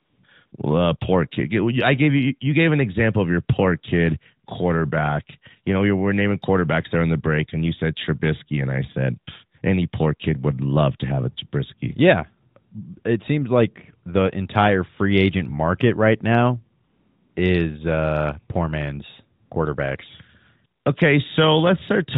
uh, poor kid. I gave you you gave an example of your poor kid quarterback. You know, we were naming quarterbacks there in the break, and you said Trubisky, and I said any poor kid would love to have a Trubisky. Yeah, it seems like the entire free agent market right now is uh, poor man's quarterbacks. Okay, so let's start